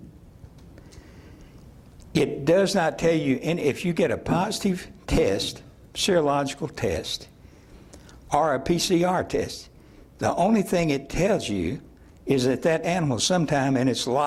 It does not tell you, any, if you get a positive test, serological test, or a PCR test, the only thing it tells you is that that animal sometime in its